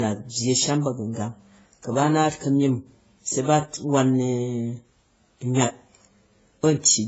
na byyi sham bagangang, ku ba naat kamyime be ba won nywat an tyyi